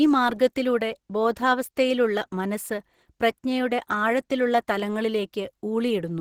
മാർഗ്ഗത്തിലൂടെ ബോധാവസ്ഥയിലുള്ള മനസ്സ് പ്രജ്ഞയുടെ ആഴത്തിലുള്ള തലങ്ങളിലേക്ക് ഊളിയിടുന്നു.